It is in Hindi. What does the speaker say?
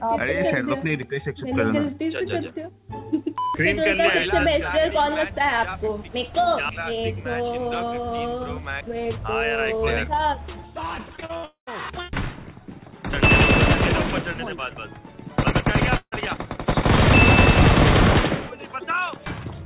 से अरे शेड अपने रिक्वेस्ट एक्सेप्ट करना गलती से करते हो स्ट्रीम करना सबसे बेस्ट प्लेयर कौन लगता है आपको मेको मेको मेको सात करो चढ़ने दे बात बात